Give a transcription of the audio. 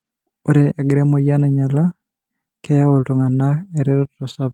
ore egira emoyian ainyiala ,keyieu iltungana eretoto sapuk.